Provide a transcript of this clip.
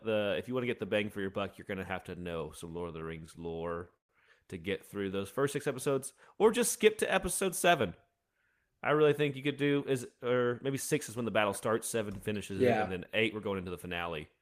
the if you want to get the bang for your buck, you're gonna have to know some Lord of the Rings lore to get through those first six episodes, or just skip to episode seven. I really think you could do is or maybe six is when the battle starts, seven finishes, yeah. and then eight we're going into the finale,